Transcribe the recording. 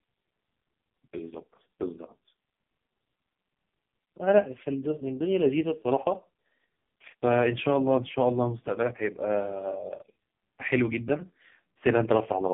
بالظبط بالظبط لا لا فالدنيا لذيذه الصراحه فان شاء الله ان شاء الله مستقبلك هيبقى حلو جدا سيبها انت بس على